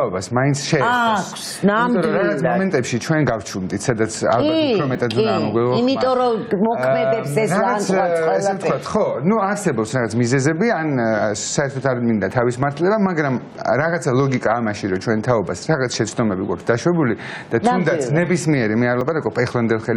თავებას მაინც შეეხოს. აქვს ნამდვილად მომენტებში ჩვენ გავჩუმდით, სადაც ალბათ უფრო მეტად უნდა მოგვეღო. იმიტომ რომ მოქმედებს ეს ლანდშაფტი ყველა თქვა, ხო, ნუ არსებობს რაღაც მიზეზები ან საერთოდ არ მინდა თავის მართლება, მაგრამ რაღაცა ლოგიკა ამაში რომ ჩვენ თავებას რაღაც შეცდომები გვაქვს დაშვებული და თუნდაც ნებისმიერი მე არ ვლაპარაკობ ეხლანდელ